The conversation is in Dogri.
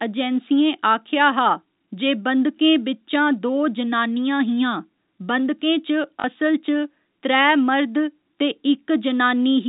अजैंसियें आखेआ हा जे बंधकें बिच्चां दो जनानियां हियां, बंधकें च असल च त्रै मर्द ते इक जनानी